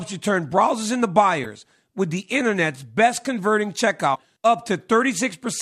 you turn browsers into buyers with the internet's best converting checkout up to 36%